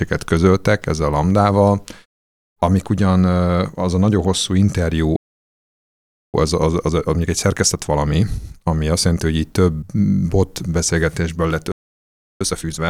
közöltek ezzel a lambdával, amik ugyan az a nagyon hosszú interjú, az, az, az, az mondjuk egy szerkesztett valami, ami azt jelenti, hogy így több bot beszélgetésből lett összefűzve,